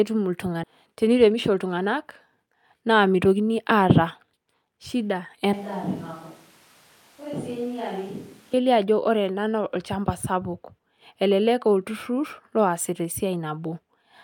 etum iltung'anak teniremisho iltung'anak naa mitokini aata shida endaa tena kop. Ore sii eniare kelio ajo ore ena naa olchamba sapuk elelek aa olturur looasita esiai nabo